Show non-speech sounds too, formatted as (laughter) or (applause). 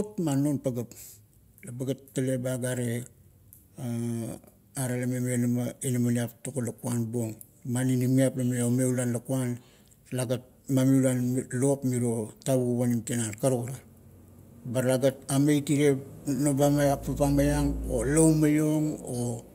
ma non pagap. Eba gat tale ba gare, (hesitation) are la me mionama inamaniap togo lakuan buong. Man ninimiap lame omiuluan lakuan, lagat mamiuluan lop miro tavakup onim tinan karukara. Ba talagat ameit irie noba maiang, papa maiang, o lou maiong,